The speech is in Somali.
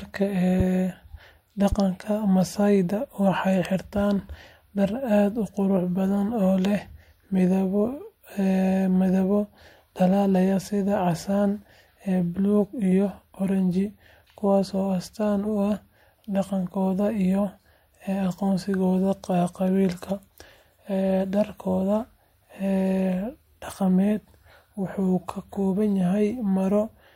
dhaqanka Maasaida waxay xirtaan dhar aad u qurux badan oo leh midabbo dhalaalaya sida casaan, buluug iyo oranji kuwaas oo astaan u ah dhaqankooda iyo aqoonsigooda qabiilka. Dharkooda dhaqameed wuxuu ka kooban yahay maro